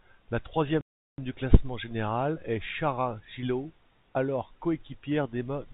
La troisième du classement général est Shara Gillow alors coéquipière d'Emma